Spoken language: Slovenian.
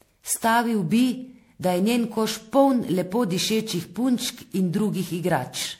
Stavil bi, da je njen koš poln lepo dišečih punčk in drugih igrač.